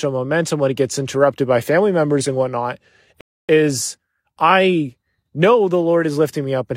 momentum when it gets interrupted by family members and whatnot is I know the Lord is lifting me up and